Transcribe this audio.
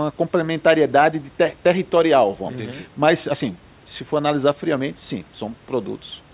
complementariedade ter territorial, vamos. Entendi. Mas, assim, se for analisar friamente, sim, são produtos